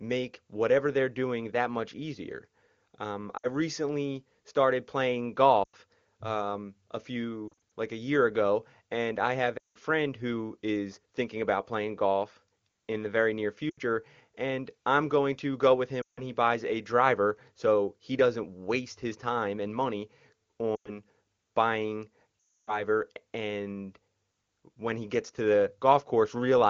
make whatever they're doing that much easier. Um, I recently started playing golf um, a few like a year ago, and I have friend who is thinking about playing golf in the very near future, and I'm going to go with him he buys a driver so he doesn't waste his time and money on buying driver and when he gets to the golf course realizing